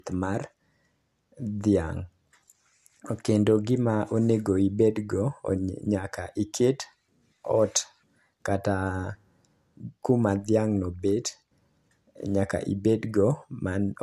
mar dhiang'. Kendo gima onego ibed go, o nyaka iket ot kata kuma dhiang' no bet. Nyaka ibed go man